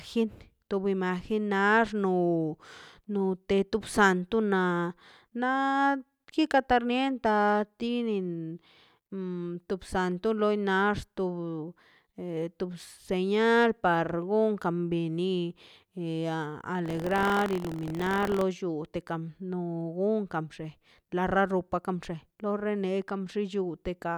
to imagen nax no no te to santo na na kikar ta mientab na tibin to bsanto lo nax to bseñal par gokan bini a alegrar iluminarlo llute kan no gon kan bxe la la roka kam bxe ekam bxu llute